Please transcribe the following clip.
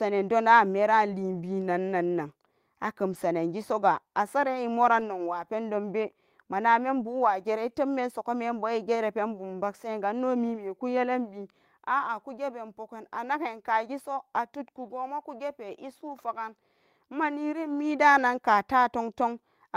donan amera libenan nan akemsanangi so ga asaran immoran no wapen don be mana mambu ibawa geran itapmenbu sukumetibu exegren apen bum back shinan innomime ko yellenben a a kugenpagan ananka genso atud ku gun ko gepe isu pagan emma nyenan ka ta ton ton